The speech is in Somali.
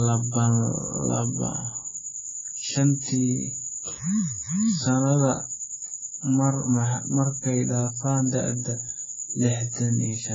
labanlaabma shantii sanaba mar marka ay dhaafaan da'da lixdhan iyo